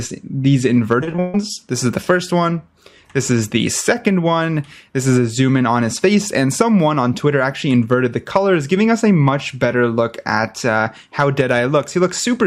this these inverted ones. This is the first one. This is the second one. This is a zoom in on his face, and someone on Twitter actually inverted the colors, giving us a much better look at uh, how Deadeye looks. He looks super